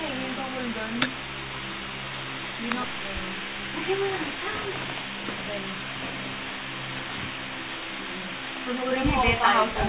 eh, yung tungkol doon. Binok eh. Hindi mo lang sounds. Punurin mo, Beta House